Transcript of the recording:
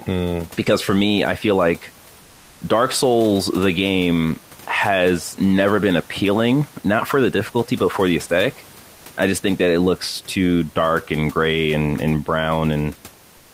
Mm. Because for me, I feel like Dark Souls, the game, has never been appealing, not for the difficulty, but for the aesthetic. I just think that it looks too dark and gray and, and brown and